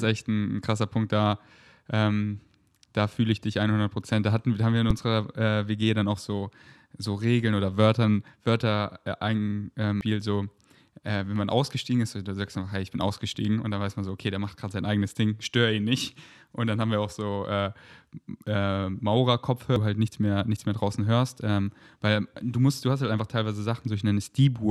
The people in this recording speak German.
echt ein, ein krasser Punkt da. Ähm, da fühle ich dich 100 Prozent. Da hatten, haben wir in unserer äh, WG dann auch so, so Regeln oder Wörtern, Wörter äh, ein, ähm, eingespielt, so äh, wenn man ausgestiegen ist, da sagst du einfach, hey, ich bin ausgestiegen und dann weiß man so, okay, der macht gerade sein eigenes Ding, störe ihn nicht. Und dann haben wir auch so äh, äh, Maurer-Kopfhörer, du halt nichts mehr, nichts mehr draußen hörst. Ähm, weil du musst, du hast halt einfach teilweise Sachen, so ich nenne es Deep